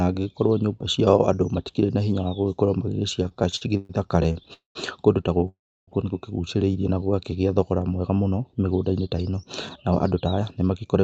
agĩkorwo nyũmba ciao andũ matikĩrĩ na hinya wa gũkorwo magĩgĩciaka cigĩthakare, kũndũ ta gũkũ nĩgũkĩgũcĩrĩirie na gũgakĩgĩa thogora mwega mũno mĩgũnda-inĩ ta eno, nao andũ ta aya nĩ magĩkoretwo